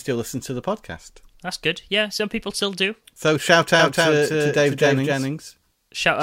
still listens to the podcast. That's good. Yeah, some people still do. So shout out to, to Dave Jennings. Shout